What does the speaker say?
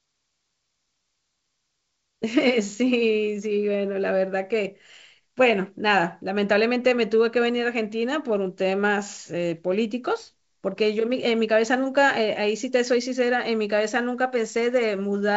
Sí, sí, bueno, la verdad que, bueno, nada, lamentablemente me tuve que venir a Argentina por un temas eh, políticos, porque yo en mi, en mi cabeza nunca, eh, ahí sí te soy sincera, en mi cabeza nunca pensé de mudarme